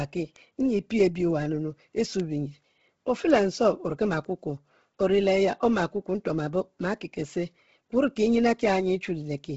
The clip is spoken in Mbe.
faki nyi piebi wa nunu, ofe le nsuom omue kuor, ori le ya omakukuor ntuomabo, maki kese kun kinyin akia nyi e'chuli le ki